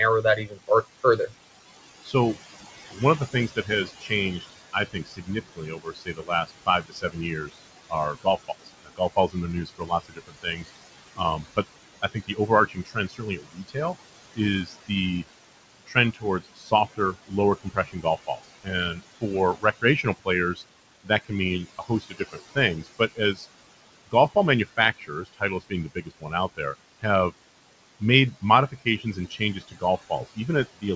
narrow that even far- further so one of the things that has changed, I think, significantly over, say, the last five to seven years are golf balls. Now, golf balls are in the news for lots of different things, um, but I think the overarching trend, certainly at retail, is the trend towards softer, lower compression golf balls. And for recreational players, that can mean a host of different things. But as golf ball manufacturers, Titleist being the biggest one out there, have – made modifications and changes to golf balls. Even at the elite